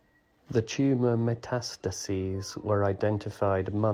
The Tumour metastases were identified